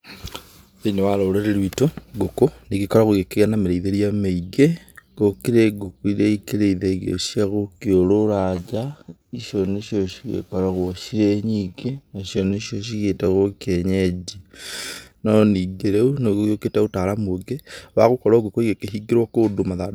Thĩ-inĩ wa rũrĩrĩ rwitũ, ngũkũ igĩkoragwo igĩkĩgĩa mĩreithĩrie mĩingĩ, gũkĩrĩ ngũkũ iria ikĩrĩithagio cia gũkĩũrũra nja, icio nĩcio cigĩkoragwo cirĩ nyingĩ, icio nĩcio ciĩtagwo kienyeji, no ningĩ rĩu nĩgũgĩũkĩte ũtaaramu ũngĩ wa gũkorwo ngũkũ igĩkĩhingĩrwo kũndũ